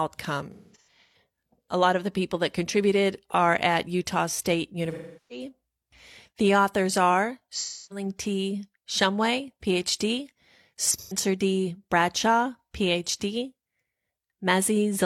outcomes. A lot of the people that contributed are at Utah State University. The authors are T. Shumway, PhD, Spencer D. Bradshaw, PhD, Mazzy